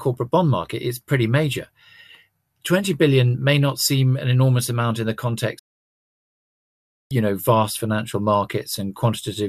corporate bond market, it's pretty major. 20 billion may not seem an enormous amount in the context you know vast financial markets and quantitative